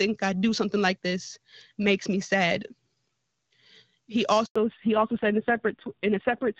think I do something like this makes me sad. He also he also said in a separate tw- in a separate